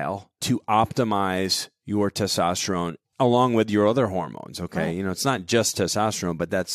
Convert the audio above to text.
to optimize your testosterone along with your other hormones. Okay, right. you know it's not just testosterone, but that's